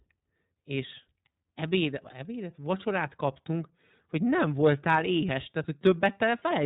és ebéd, ebédet, vacsorát kaptunk, hogy nem voltál éhes, tehát hogy többet te felejtsd